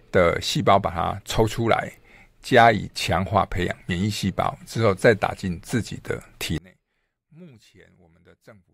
的细胞把它抽出来，加以强化培养免疫细胞之后再打进自己的体内。目前我们的政府